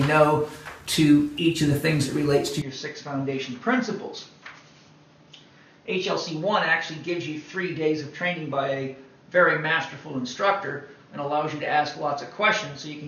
no to each of the things that relates to your six foundation principles. HLC1 actually gives you three days of training by a very masterful instructor and allows you to ask lots of questions so you can